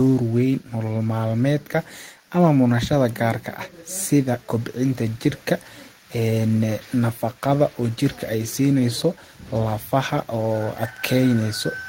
door weyn nolol maal medka ama munashada gaarka ah ,sida kobcinta jirka ee nafaqada oo jirka ay siineyso lafaha oo adkeyneyso